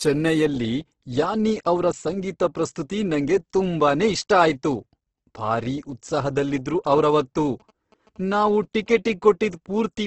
ಚೆನ್ನೈಯಲ್ಲಿ Yanni ಅವ್ರ ಸಂಗೀತ ಪ್ರಸ್ತುತಿ ನಂಗೆ ತುಂಬಾನೇ ಇಷ್ಟ ಆಯ್ತು. ಭಾರೀ ಉತ್ಸಾಹದಲ್ಲಿದ್ರು ಅವ್ರವತ್ತು, ನಾವು ಟಿಕೆಟ್ಟಿಗ್ ಕೊಟ್ಟಿದ್ ಪೂರ್ತಿ